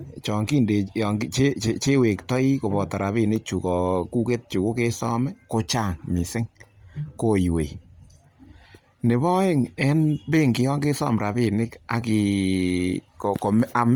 che iwektooi koboto rabinik chukokuget chu kogesom ko chang mising, ko iywei. Nebo oeng en benki yon kesom rabinik ak